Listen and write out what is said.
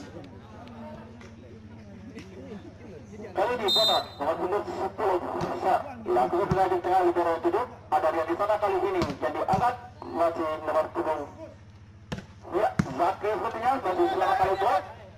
kali ini dengan mundur 10 besar lakukan berada di tengah libero tujuh ada yang di sana kali ini yang diangkat masih nomor punggung ya Zakri sepertinya masih selama kali buat